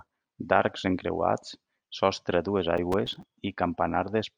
d'arcs encreuats, sostre a dues aigües i campanar